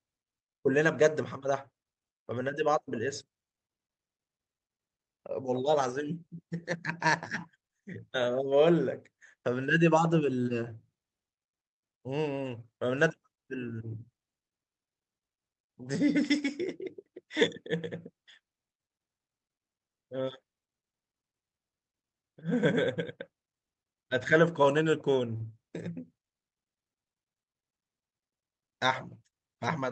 كلنا بجد محمد احمد فبننادي بعض بالاسم والله العظيم أنا بقول لك فبننادي بعض بال امم الناس ال- اتخلف قوانين الكون احمد احمد